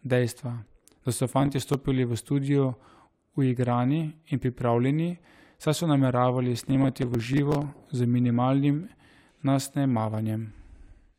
dejstva, da so fantje stopili v studio uigrani in pripravljeni, saj so nameravali snemati v živo z minimalnim nasnemavanjem.